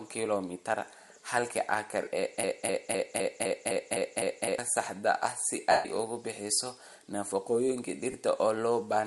kilomitar halkii acre ee saxda ah si u bixiso nafaqooyinka dhirta ee loo